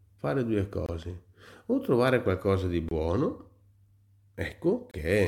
fare due cose. O trovare qualcosa di buono, ecco, che